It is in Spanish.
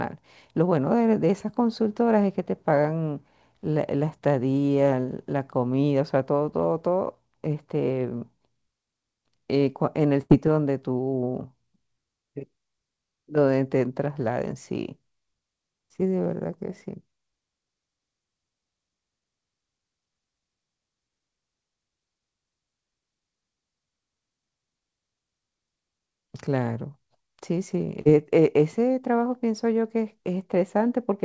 Lo bueno de, de esas consultoras es que te pagan la, la estadía, l- la comida, o sea, todo, todo, todo, este, eh, cua- en el sitio donde tú, donde te trasladen, sí. Sí, de verdad que sí. Claro, sí, sí. E- e- ese trabajo pienso yo que es, es estresante porque